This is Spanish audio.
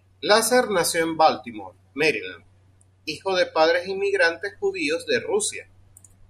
Lasser nació en Baltimore, Maryland, hijo de padres inmigrantes judíos de Rusia.